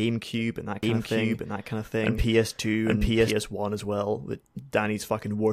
GameCube and that kind of thing, and PS2 and PS1 as well that Danny's fucking